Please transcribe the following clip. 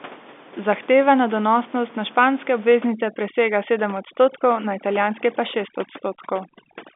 Zahtevana donosnost na španske obveznice presega sedem odstotkov, na italijanske pa šest odstotkov.